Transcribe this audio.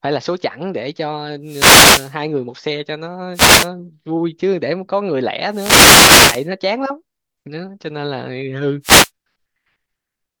phải là số chẵn để cho ờ, hai người một xe cho nó cho nó vui chứ để có người lẻ nữa chạy nó chán lắm đó cho nên là ừ,